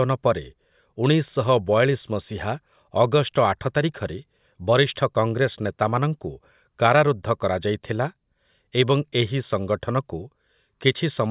ପରେ, ଉଣେଇଶ ଶହ ବୟାଳିଶ ମସିହା ଅଗଷ୍ଟ ଆଠ ତାରିଖରେ, ବରିଷ୍ଠ କଂଗ୍ରେସ ନେତାମାନଙ୍କୁ କାରାରୁଦ୍ଧ କରାଯାଇଥିଲା ଏବଂ ଏହି ସଂଗଠନକୁ କିଛି ସମୟ